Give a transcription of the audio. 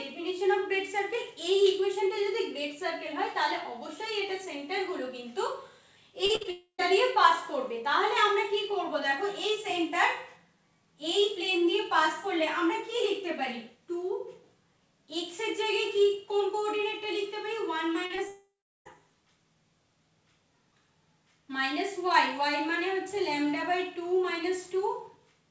definition of great circle এই ইকুয়েশনটা যদি গ্রেট সার্কেল হয় তাহলে অবশ্যই এটা সেন্টারগুলো কিন্তু এই দিয়ে পাস করবে তাহলে আমরা কি করব দেখো এই সেন্টার এই প্লেন দিয়ে পাস করলে আমরা কি লিখতে পারি টু এক্স এর জায়গায় কি কোন কোঅর্ডিনেটটা লিখতে পারি one minus minus y y মানে হচ্ছে lambda by two minus two